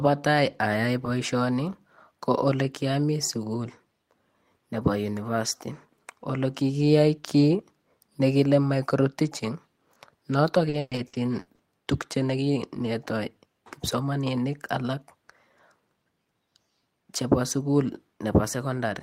kobo tai oyoe boishoni ko ole kiomii sukul nebo university ole kikiyoe kii nekile mcro teaching noton kenetii tuk chekineto kipsomaninik alak chebo sukul nebo secondary.